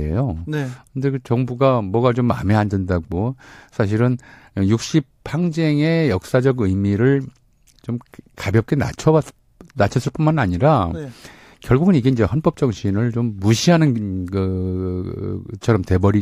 말이에요. 네. 근데 그 정부가 뭐가 좀 마음에 안 든다고 사실은 60 항쟁의 역사적 의미를 좀 가볍게 낮춰봤 낮췄을 뿐만 아니라 네. 결국은 이게 이제 헌법 정신을 좀 무시하는 그처럼